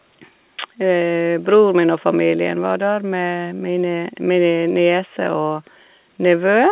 Bror min og familien var der med mine mine nieser og nevø.